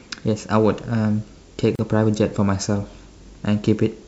yes I would uh take a private jet for myself and keep it